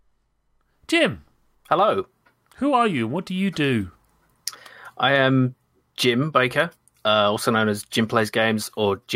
Jim. Hello. Who are you and what do you do? I am Jim Baker, uh, also known as Jim Plays Games or